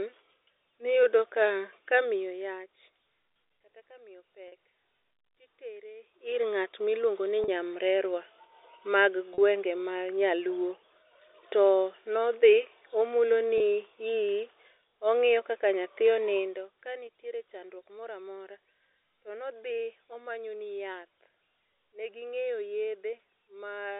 ne iyudo ka, ka miyo yach, kata ka miyo pek, to itere ir ngát ma iluongo ni nyamrerwa mag gwenge ma nyaluo. To ne odhi, omulo ni iyi, ongíyoni kaka nyathi onindo. Ka nitie chandruok moro amora, to nodhi omanyoni yath. Ne gingéyo yiedhe